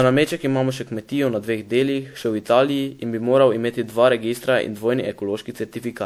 nameček imamo še kmetijo na dveh delih, še v Italiji, in bi moral imeti dva registra in dvojni ekološki certifikat.